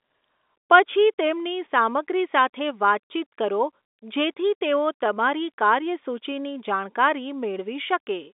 પછી, તેમની સામગ્રી સાથે વાતચીત કરો જેથી તેઓ તમારી કાર્યસૂચીની જાણકારી મેળવી શકે.